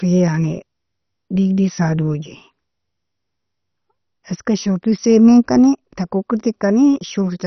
nafie yani digde sadoje, iska shorti sebminkani taka okrtikni shortitani